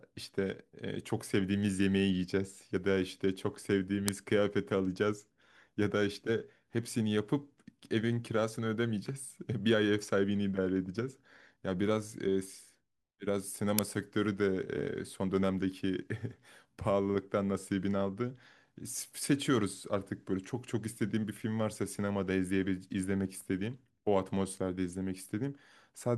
işte e, çok sevdiğimiz yemeği yiyeceğiz ya da işte çok sevdiğimiz kıyafeti alacağız ya da işte hepsini yapıp evin kirasını ödemeyeceğiz. Bir ay ev sahibini idare edeceğiz. Ya biraz e, s- Biraz sinema sektörü de e, son dönemdeki pahalılıktan nasibini aldı. S- Seçiyoruz artık böyle çok çok istediğim bir film varsa sinemada izleyebe- izlemek istediğim, o atmosferde izlemek istediğim sadece